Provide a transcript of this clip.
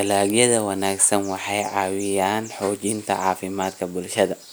Dalagyada wanaagsani waxay caawiyaan xoojinta caafimaadka bulshada.